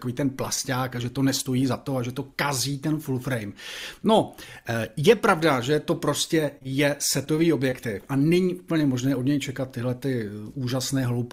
ten plasták a že to nestojí za to a že to kazí ten full frame. No, eh, je pravda, že to prostě je setový objektiv a není úplně možné od něj čekat tyhle ty úžasné hloubky